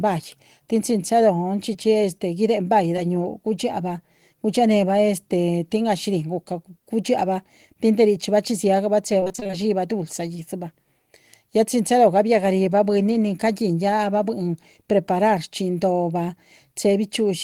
mbahyi tin chin chalóhon. chxí chxí este guiréhe mbahyi gu gudxiábah gudxiánehebah este, tin ah shihrín gucah gudxiáhabah tin de richxí bachxí dziábah chéhebah chegadxíbah dulza yíhdzibah. ya chin chalóho gabiah garih bwínin nin caguíhin ya ahbah buhin preparar dhxín dóhbah, chéhe bichxi´ushi